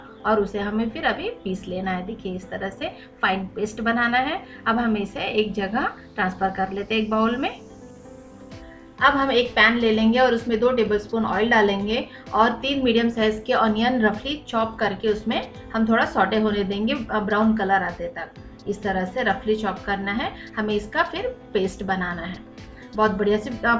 और उसे हमें फिर अभी पीस लेना है देखिए इस तरह से फाइन पेस्ट बनाना है अब हम इसे एक जगह ट्रांसफ़र कर लेते हैं एक बाउल में अब हम एक पैन ले लेंगे और उसमें दो टेबलस्पून ऑयल डालेंगे और तीन मीडियम साइज़ के ऑनियन रफली चॉप करके उसमें हम थोड़ा सॉटे होने देंगे ब्राउन कलर आते तक इस तरह से रफली चॉप करना है हमें इसका फिर पेस्ट बनाना है बहुत बढ़िया से